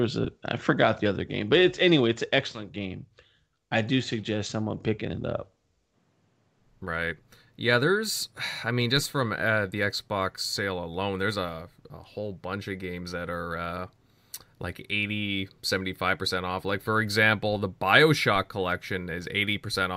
was a I forgot the other game, but it's anyway, it's an excellent game. I do suggest someone picking it up. Right. Yeah, there's, I mean, just from uh, the Xbox sale alone, there's a, a whole bunch of games that are uh, like 80 75% off like for example the bioshock collection is 80%